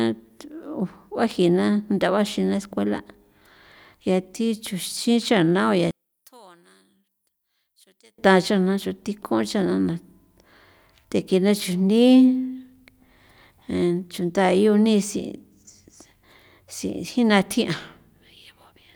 baji na ntha baxina escuela ya thi chunxin cha'na ya thjona na xro theta'an xan thi kon xan na thekin na chujni chunda'a yo ni si sijina thji'an.